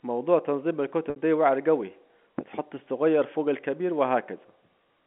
موضوع تنظيم الكتب ده واعر جوي، هتحط الصغير فوج الكبير وهكزا